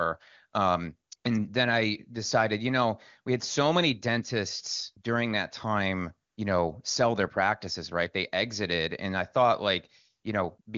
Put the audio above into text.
um, and then I decided, you know, we had so many dentists during that time, you know, sell their practices, right? They exited. And I thought, like, you know,